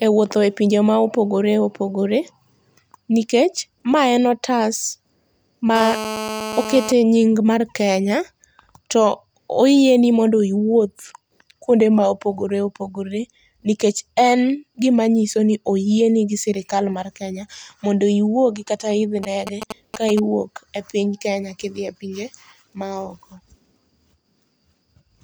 ewuotho epinje ma opogore opogore. Nikech ma en otas ma okete nying mar Kenya to oyieni mondo iwuoth kuonde ma opogore opogore nikech en gima nyiso ni oyieni gi sirikal mar Kenya mondo iwuogi kata iidh ndege ka iwuok epiny Kenya ka idhi epinje maoko.